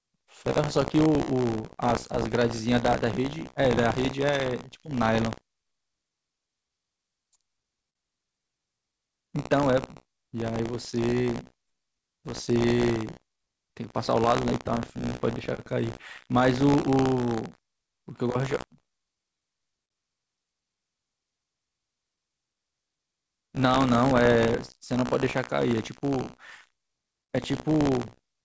Ferro, só que o, o- as, as gradezinhas da, da rede, é, da rede é tipo nylon. Então é, pô. E aí você, você tem que passar ao lado, né, e tal, enfim, não pode deixar cair. Mas o, o, o que eu gosto de... Não, não, é, você não pode deixar cair, é tipo, é tipo